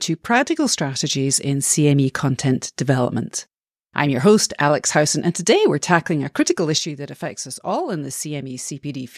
practical strategies in CME content development. I'm your host, Alex Howson, and today we're tackling a critical issue that affects us all in the CME CPD